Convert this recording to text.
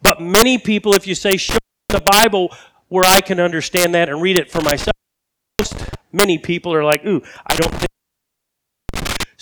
but many people, if you say, Show Bible where I can understand that and read it for many people are like, Ooh, I